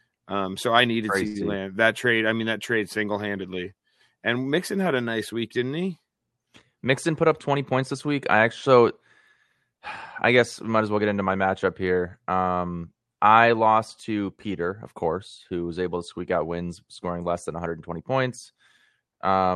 Um, so I needed Crazy. That trade, I mean, that trade single handedly. And Mixon had a nice week, didn't he? Mixon put up 20 points this week. I actually, so I guess we might as well get into my matchup here. Um, I lost to Peter, of course, who was able to squeak out wins, scoring less than 120 points. Um,